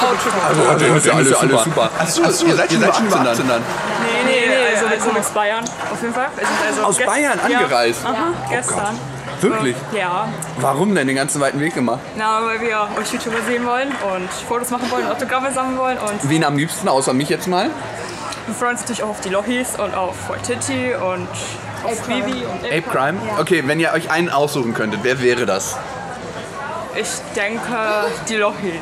Auto gekommen. Also ja, dann ist ja alles super. Achso, ihr seid schon über 18 dann? Nein. Nee, nee, also wir kommen aus Bayern, auf jeden Fall. Also aus Bayern angereist? Ja, Aha, oh gestern. Gott. Wirklich? Ja. Warum denn den ganzen weiten Weg gemacht? Na, weil wir euch YouTuber sehen wollen und Fotos machen wollen, Autogramme sammeln wollen und... Wen am liebsten, außer mich jetzt mal? Wir freuen uns natürlich auch auf die Lochis und auf Fortiti und Ape Crime. Ape Crime? Okay, wenn ihr euch einen aussuchen könntet, wer wäre das? Ich denke, die Lochis.